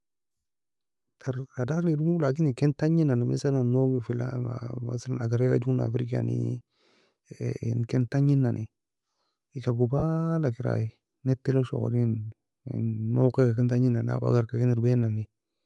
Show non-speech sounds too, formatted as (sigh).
Ter Radar ga erbairmo لكن ken tangie naniمثلا موقع فلان مثلا agar ela joe nanga firgikani (hesitation) ken tangie nani eka gubala kir aiea net log shogoli en en موقع ka ken tangie nani aba agar ken erbair nan ne,